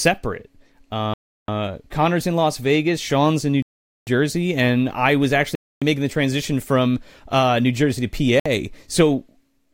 separate. Uh, Connor's in Las Vegas, Sean's in New Jersey, and I was actually making the transition from uh, New Jersey to PA. So